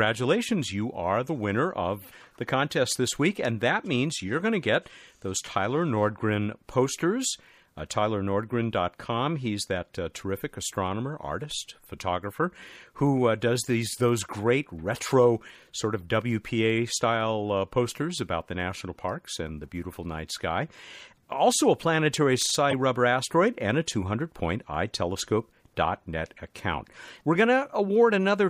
Congratulations, you are the winner of the contest this week, and that means you're going to get those Tyler Nordgren posters. Uh, TylerNordgren.com. He's that uh, terrific astronomer, artist, photographer, who uh, does these those great retro sort of WPA style uh, posters about the national parks and the beautiful night sky. Also, a Planetary Society rubber asteroid and a 200 point iTelescope iTelescope.net account. We're going to award another